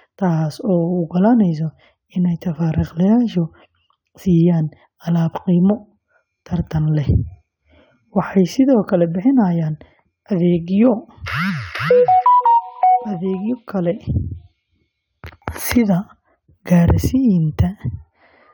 taas oo u ogolaanaysa inay tafaariiqleyaasha siiyaan alaab qiimo tartan leh. Waxay sidoo kale bixiyaan adeegyo kale sida gaarsiinta,